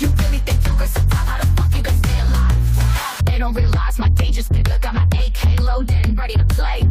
don't realize my day just big. Look, got my AK loaded and ready to play.